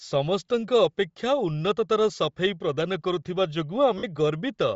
ସମସ୍ତଙ୍କ ଅପେକ୍ଷା ଉନ୍ନତତର ସଫେଇ ପ୍ରଦାନ କରୁଥିବା ଯୋଗୁଁ ଆମେ ଗର୍ବିତ।